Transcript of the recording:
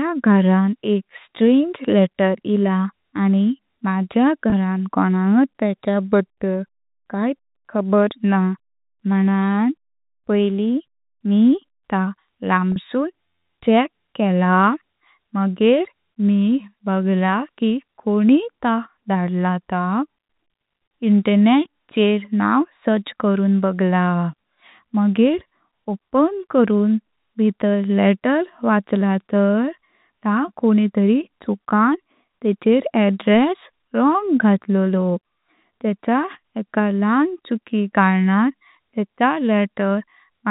घरण एक strange letter आला आणि माझ्या घरण कोईनात तेच्य बद्दल कायत खबर ना म्हणून पहले मी ता लँसून चेक केला, मगेर मी बघला की कोणी ता धडल ता। इंटरनेट चेर नाव सर्च करून बघला, मगेर ओपन करून भितर लेटर वचला तर ता कोणीतरी चुकान तेचेर अ‍ॅड्रेस रॉंग घटललो। तेच एक ल्हान चुकी कारणन तेच लेटर